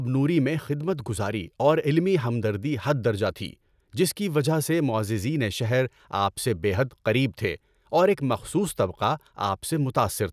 نوریؔ میں خدمت گزاری اور علمی ہمدردی حد درجہ تھی جس کی وجہ سے معززینِ شہر آپ سے بے حد قریب تھے اور ایک مخصوص طبقہ آپ سے متاثر